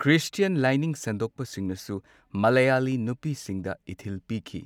Christian ꯂꯥꯏꯅꯤꯡ ꯁꯟꯗꯣꯛꯄꯁꯤꯡꯅꯁꯨ ꯃꯂꯥꯌꯥꯂꯤ ꯅꯨꯄꯤꯁꯤꯡꯗ ꯏꯊꯤꯜ ꯄꯤꯈꯤ꯫